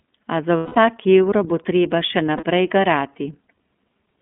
A za vsak evro bo treba še naprej garati.